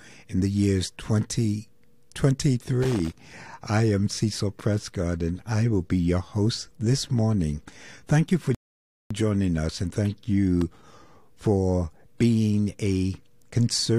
in the years 2023. I am Cecil Prescott and I will be your host this morning. Thank you for joining us and thank you for being a concerned